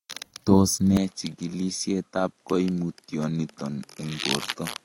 Tos me chikilisietab koimutyoniton en borto?